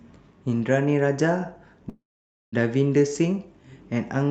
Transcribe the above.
Indranee Rajah Davinder Singh and Ang